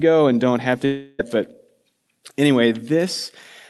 go and don't have yet. But anyway, this